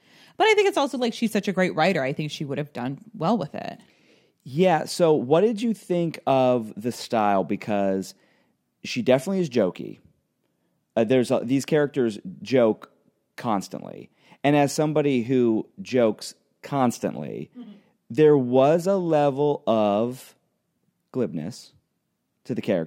But I think it's also like she's such a great writer. I think she would have done well with it. Yeah. So, what did you think of the style? Because she definitely is jokey. Uh, there's uh, these characters joke constantly, and as somebody who jokes constantly, mm-hmm. there was a level of glibness to the characters.